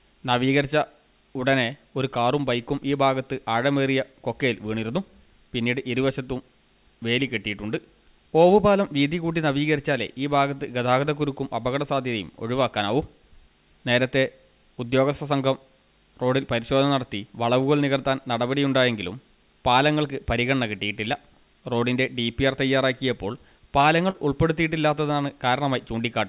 നവീകരിച്ച ഉടനെ ഒരു കാറും ബൈക്കും ഈ ഭാഗത്ത് ആഴമേറിയ കൊക്കയിൽ വീണിരുന്നു പിന്നീട് ഇരുവശത്തും വേലി കെട്ടിയിട്ടുണ്ട് ഓവുപാലം വീതി കൂട്ടി നവീകരിച്ചാലേ ഈ ഭാഗത്ത് ഗതാഗതക്കുരുക്കും അപകട സാധ്യതയും ഒഴിവാക്കാനാവൂ നേരത്തെ ഉദ്യോഗസ്ഥ സംഘം റോഡിൽ പരിശോധന നടത്തി വളവുകൾ നികർത്താൻ നടപടിയുണ്ടായെങ്കിലും പാലങ്ങൾക്ക് പരിഗണന കിട്ടിയിട്ടില്ല റോഡിൻ്റെ ഡി പി ആർ തയ്യാറാക്കിയപ്പോൾ പാലങ്ങൾ ഉൾപ്പെടുത്തിയിട്ടില്ലാത്തതാണ് കാരണമായി ചൂണ്ടിക്കാട്ടുന്നത്